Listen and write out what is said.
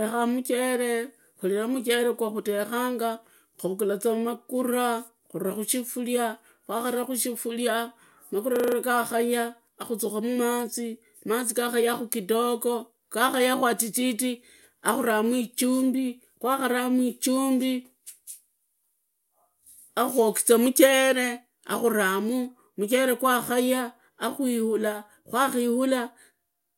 muchere. kuriraa muchere qwawutekhanga kuvugulazu magura za kura mashifuria, kwakharaa mushifuria, magura gakayaa akuzukaamu mazi. mazi gakuyaa mdogo, gakayaa atititi, akuramu ijumbi. qwakhuramu ijumbi, akuogiza muchere, ghuramuu, muchere gwakuyaa, akuihalu qwakihula,